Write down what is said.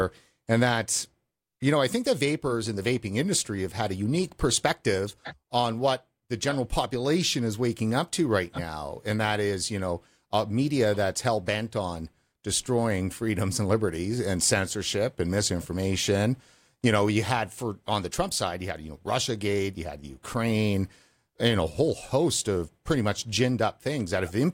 and that's you know, I think that vapers in the vaping industry have had a unique perspective on what the general population is waking up to right now, and that is, you know, a media that's hell bent on destroying freedoms and liberties and censorship and misinformation. You know, you had for on the Trump side, you had you know Russia Gate, you had Ukraine, and a whole host of pretty much ginned up things that have